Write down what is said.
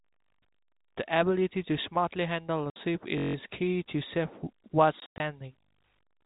The ability to smartly handle a ship is key to safe watchstanding.